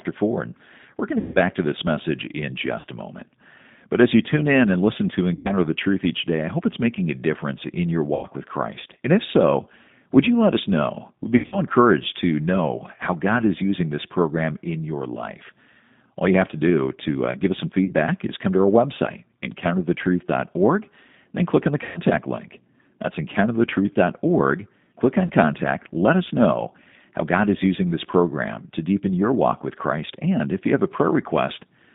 4. And we're going to back to this message in just a moment. But as you tune in and listen to Encounter the Truth each day, I hope it's making a difference in your walk with Christ. And if so, would you let us know? We'd be so encouraged to know how God is using this program in your life. All you have to do to uh, give us some feedback is come to our website, encounterthetruth.org, then click on the contact link. That's encounterthetruth.org. Click on contact. Let us know how God is using this program to deepen your walk with Christ. And if you have a prayer request,